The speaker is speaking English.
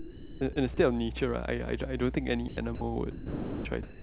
in the seek of nature lah I I I don't think any anonymous will try